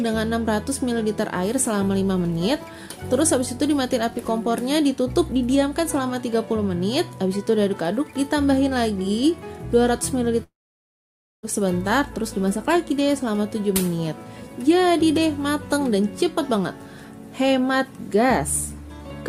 dengan 600 ml air selama 5 menit. Terus habis itu dimatikan api kompornya, ditutup, didiamkan selama 30 menit. Habis itu diaduk-aduk, ditambahin lagi 200 ml sebentar, terus dimasak lagi deh selama 7 menit. Jadi deh mateng dan cepet banget. Hemat gas.